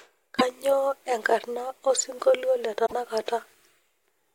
kanyoo enkarna osingolio letanakata